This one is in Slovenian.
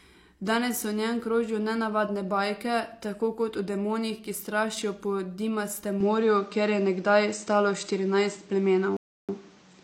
Danes o njem krožijo nenavadne bajke, tako kot o demonih, ki strašijo po Dimastem morju, kjer je nekdaj stalo Štirinajst plamenov.